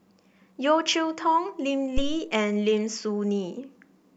Yeo Cheow Tong Lim Lee and Lim Soo Ngee